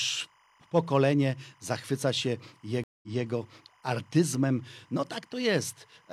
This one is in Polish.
pokolenie zachwyca się jego artyzmem. No tak to jest,